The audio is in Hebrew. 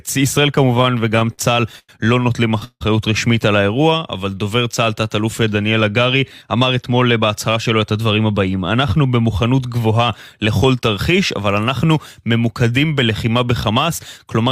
ישראל כמובן וגם צה"ל לא נוטלים אחריות רשמית על האירוע, אבל דובר צה"ל, תת-אלוף אה, דניאל הגרי, אמר אתמול אה, בהצהרה שלו את הדברים הבאים: אנחנו במוכנות גבוהה לכל תרחיש, אבל אנחנו ממוקדים בלחימה בחמאס, כלומר